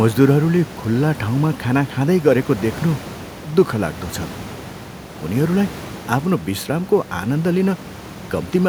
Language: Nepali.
मजदुरहरूले खुल्ला ठाउँमा खाना खाँदै गरेको देख्नु दुःखलाग्दो छ। उनीहरूलाई आफ्नो विश्रामको आनन्द लिन कम्तीमा